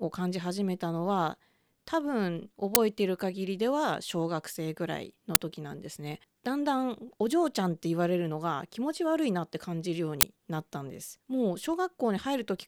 を感じ始めたのは多分覚えている限りでは小学生ぐらいの時なんですね。だんだんお嬢ちゃんって言われるのが気持ち悪いなって感じるようになったんです。もう小学校に入る時